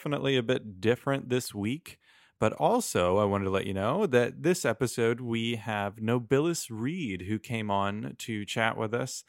definitely a bit different this week. But also, I wanted to let you know that this episode we have Nobilis Reed, who came on to chat with us